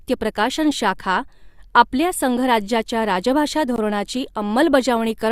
प्रकाशन शाखा आपल्या संघराज्याच्या राजभाषा धोरणाची अंमलबजावणी